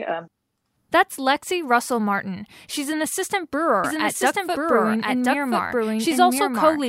Um, that's Lexi Russell Martin. She's an assistant brewer at Duckfoot Brewing in Miramar. She's also co